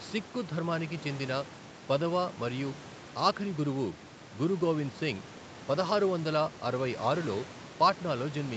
సిక్కు ధర్మానికి చెందిన పదవ మరియు ఆఖరి గురువు గురు గోవింద్ సింగ్ పదహారు వందల అరవై ఆరులో పాట్నాలో